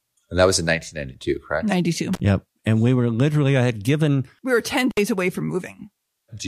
And that was in 1992, correct? 92. Yep. And we were literally, I had given. We were 10 days away from moving. Do